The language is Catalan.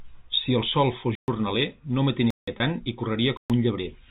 Si el sol fos jornaler, no matinaria tant i correria com un llebrer.